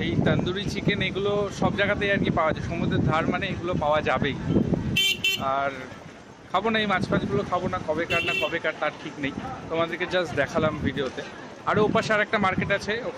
এই তন্দুরি চিকেন এগুলো সব জায়গাতেই আর কি পাওয়া যায় সমুদ্রের ধার মানে এগুলো পাওয়া যাবেই আর খাবো না এই মাছ ফাছগুলো খাবো না কবে কার না কবে কার তার ঠিক নেই তোমাদেরকে জাস্ট দেখালাম ভিডিওতে আরও ওপাশে আর একটা মার্কেট আছে